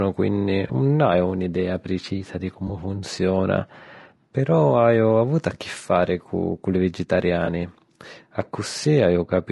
quinni nun haiu n'idèa pricisa di comu funziona, però haiu avuto a chi fari cu li vigitariani. Accussì haiu caputo